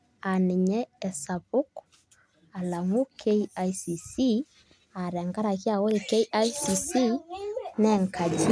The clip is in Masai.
aa ninye esapuk alang'u KICC aa tengarake ore KICC naa enkaji